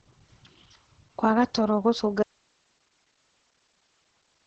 Kwaga toro gucungagirirĩa